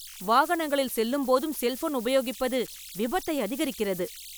வாகனங்களில் செல்லும் போதும் செல்போன் உபயோகிப்பது விபத்தை அதிகரிக்கிறது.